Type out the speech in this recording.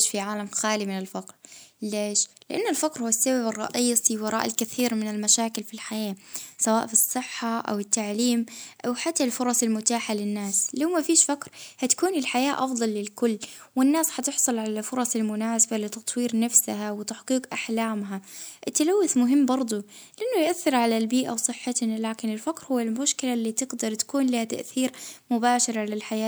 العيش بكرامة حاجة